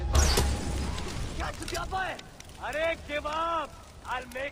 big as Catch the chopper! Hurry, give up! I'll make